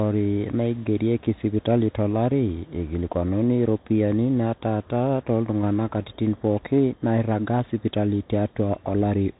neing'ori naairagieki sipitali tolari, eikilikuanuni iropiyiani naatalaa oltung'ani katitin pooki naairaga sipitali tiatua olari